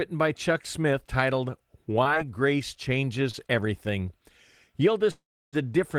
written by Chuck Smith titled Why Grace Changes Everything. You'll discover the difference